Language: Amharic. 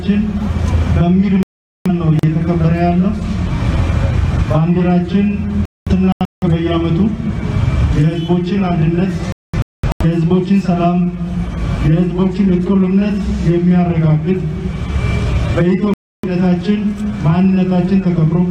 በሚል ነው እየተከበረ ያለው። ባንዲራችን ስናከብር በየዓመቱ የህዝቦችን አንድነት የህዝቦችን ሰላም የህዝቦችን እኩልነት የሚያረጋግጥ በኢትዮጵያዊነታችን ማንነታችን ተከብሮ